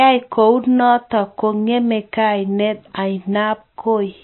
kounoto kongeme kainet ainabkoi